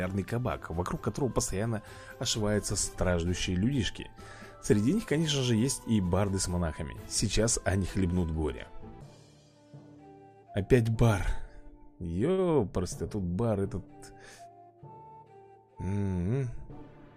кабак, вокруг которого постоянно ошиваются страждущие людишки. Среди них, конечно же, есть и барды с монахами. Сейчас они хлебнут горе. Опять бар. Ё, просто а тут бар этот... М м-м. -м -м.